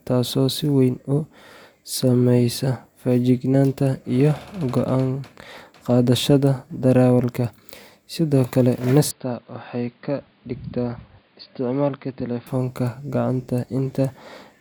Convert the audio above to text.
taasoo si weyn u saameysa feejignaanta iyo go’aan qaadashada darawalka. Sidoo kale, NTSA waxay ka digtaa isticmaalka taleefanka gacanta inta